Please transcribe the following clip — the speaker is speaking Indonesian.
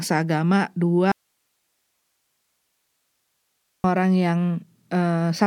yang seagama dua orang yang uh, satu